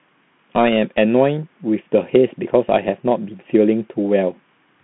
I am annoyed with the haze because I have not been feeling too well